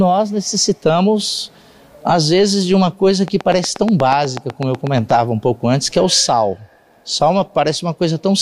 Nós necessitamos às vezes de uma coisa que parece tão básica, como eu comentava um pouco antes, que é o sal. Sal uma, parece uma coisa tão